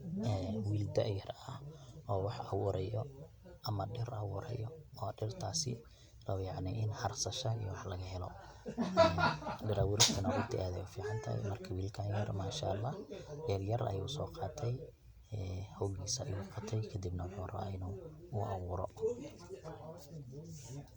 enn, wil daayar axx oo wax awurayo ama dir awurayo, o dirtasii o yacni in xarsashaa iyo wax lagaxelo, dir awuristanaa runti ad aya uficantexee, marka wilkan yar manshaalax, ged yar ayusogate, xogisaa ayu qote kadib na muxu rawaa inu gotee.